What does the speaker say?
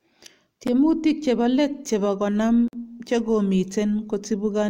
Tyiemutik chepo let chepo konam chekomiten kotibukani